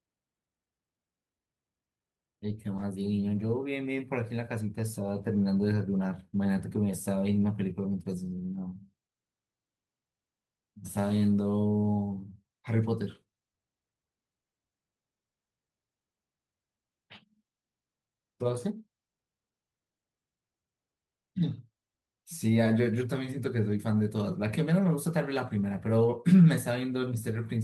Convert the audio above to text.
¿Y qué más, divino? Yo bien, bien, por aquí en la casita estaba terminando de desayunar. Imagínate que me estaba viendo una película mientras desayunaba. Estaba viendo Harry Potter. ¿Todas qué? No. Sí, ah, yo, yo también siento que soy fan de todas. La que menos me gusta tal vez la primera, pero me estaba viendo El Misterio del